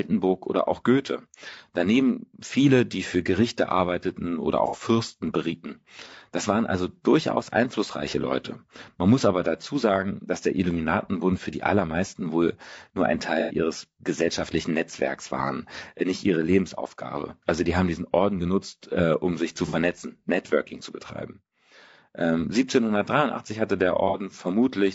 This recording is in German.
Altenburg oder auch Goethe. Daneben viele, die für Gerichte arbeiteten oder auch Fürsten berieten. Das waren also durchaus einflussreiche Leute. Man muss aber dazu sagen, dass der Illuminatenbund für die allermeisten wohl nur ein Teil ihres gesellschaftlichen Netzwerks waren, äh, nicht ihre Lebensaufgabe. Also die haben diesen Orden genutzt, äh, um sich zu vernetzen, Networking zu betreiben. 1783 ähm, hatte der Orden vermutlich